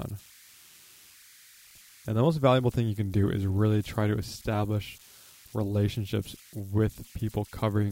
on. And the most valuable thing you can do is really try to establish relationships with people covering